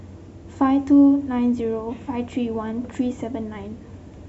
five two nine zero five three one three seven nine